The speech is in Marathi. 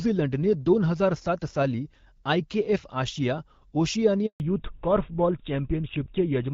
न्यूझीलंडने दोन हजार सात साली IKF Asia Oceania youth korfball चॅम्पियनशिपचे